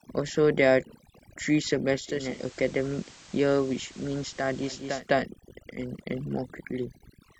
also there're three semesters in an academic year which means studies start and end more quickly